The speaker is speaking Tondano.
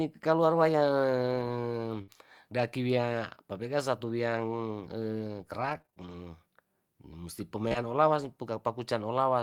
kaluar waya dakiwea papeka satu wiyang krak ne musti pewean olawas peka pakucan olawas